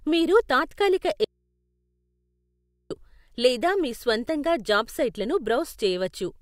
మీరు తాత్కాలిక లేదా మీ స్వంతంగా జాబ్ సైట్లను బ్రౌజ్ చేయవచ్చు.